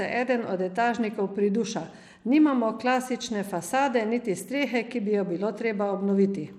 eden od etažnikov priduša: "Nimamo klasične fasade, niti strehe, ki bi jo bilo treba obnoviti.